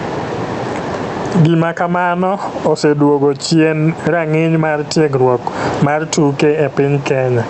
Gima kamano oseduogo chien ranginy mar tiegruok mar tuke e piny kenya.